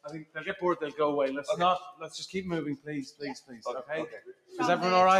I think they'll get bored. They'll go away. Let's okay. not. Let's just keep moving, please, please, yeah. please. Okay. okay. Is everyone all right?